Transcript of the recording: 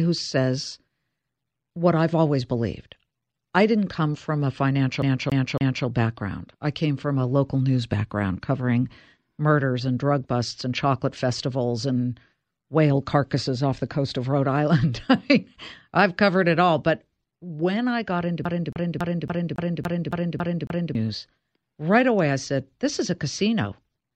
who says what I've always believed. I didn't come from a financial background. I came from a local news background covering murders and drug busts and chocolate festivals and whale carcasses off the coast of Rhode Island. I've covered it all. But when I got into news, right away I said, This is a casino.